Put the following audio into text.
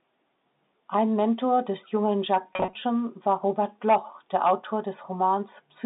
Ein Mentor des jungen Jack Ketchum war Robert Bloch, der Autor des Romans